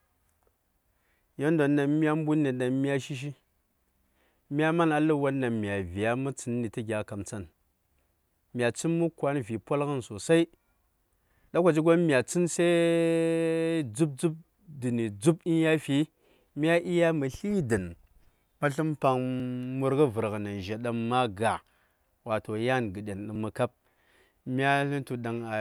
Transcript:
Yadɗiyo ɗang mya mbudni ɗaŋ mya shi-shi mya man a ləb yodang mya vya mə tsədni tə gya kam tsan. Mya tsən mə kwan vi polgən sosai lokaci gon mya tsən sə dzub-dzub dəni dzub in yafi mya ɗya mə sli dən ma slən pang mərgə vərgənen zha dang ma ga. Wato yan gəden dang mə kab. Mya slə mə tu ɗaŋ